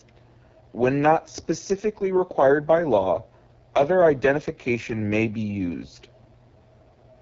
When not specifically required by law, other identification may be used.